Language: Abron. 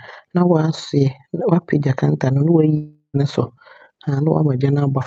na waasoeɛ na wapagya Kanta he na wayi no so na wama gya no aaba